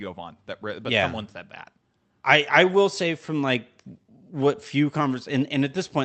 Jovan that. But yeah. someone said that. I I will say from like what few convers and, and at this point